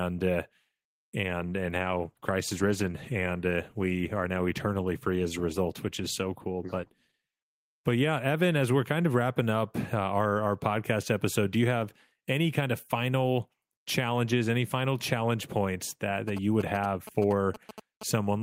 and uh, and and how Christ has risen, and uh, we are now eternally free as a result, which is so cool. Mm-hmm. But but yeah, Evan, as we're kind of wrapping up uh, our our podcast episode, do you have any kind of final challenges, any final challenge points that that you would have for someone?